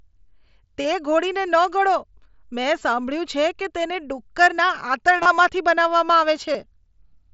તે ગોળીને ન ગળો. મેં સાંભળ્યું છે કે તેને ડુક્કરના આંતરડામાંથી બનાવવામાં આવે છે.